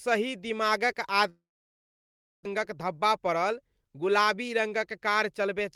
सही दिमाग क आदमी रङ्गक धब्बा पड़ल, गुलाबी रङ्गक कार चलबय